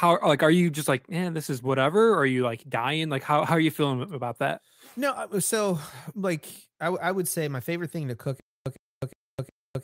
how like are you just like man eh, this is whatever are you like dying like how, how are you feeling about that no uh, so like I would say my favorite thing to cook